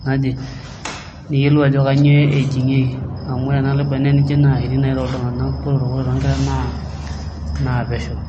aje niyiolou ajo kanyio ejingieki amu ore ena Library na nyoo toltunganak botorok na nyo tonkera napesho